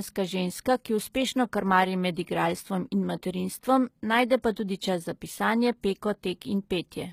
ženska, ki uspešno krmari med igralstvom in materinstvom, najde pa tudi čas za pisanje, peko, tek in petje.